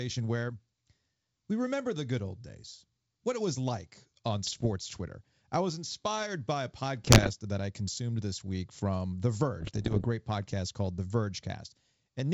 where we remember the good old days, what it was like on sports Twitter. I was inspired by a podcast that I consumed this week from The Verge. They do a great podcast called The Vergecast. And